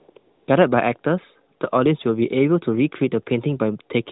guided by actors the audience will be able to recreate the painting by taking